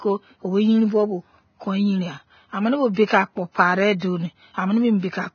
bo wenyevin buwo bo kou ki yen gha beke a kpo pardes doni ammini banic bike akpo